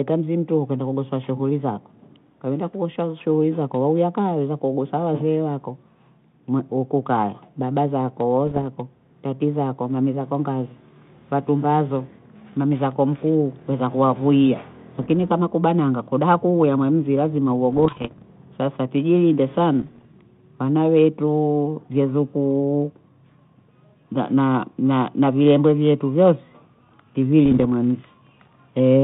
kaeta mzi mtuhu kwenda kugosowa shughuli zako, kaenda kuosha uso wenzako wauya kaya, wenzako wagosa wazee wako mwe- huku kaya, baba zako, oho zako, tati zako, nani zako ngazi twatumabazi mamii zako mkuu za kuwavuyia akini kama kubananga kudaha kuhuwiya mwe mzi lazima uogohe, sasa tijilinde sana wana wetuuu vyazukuu naa- na vilembwe vyetu vyose tuvilinde mwe msi